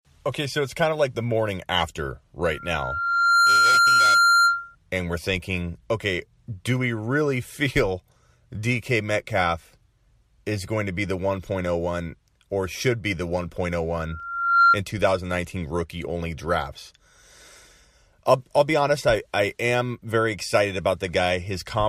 okay, so it's kind of like the morning after right now. We're waking up and we're thinking, okay, do we really feel DK Metcalf is going to be the 1.01 or should be the 1.01 in 2019 rookie only drafts? I'll, I'll be honest, I, I am very excited about the guy. His combine